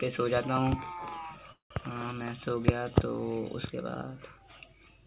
पे सो जाता हूँ हाँ, मैं सो गया तो उसके बाद